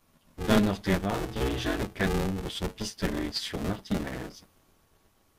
Don Orteva dirigea le canon de son pistolet sur Martinez.